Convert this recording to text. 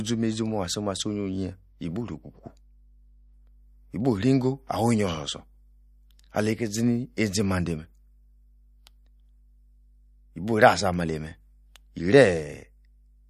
zozi-meize omuasi-omuasi onyio-nyi-yah yibu-ruru-ku yibu-ri-ingo awinyi osor-sor aleikei zini einzi-mandei-meh, yibu-rasa-ah meh-ali-meh, yire-eeh,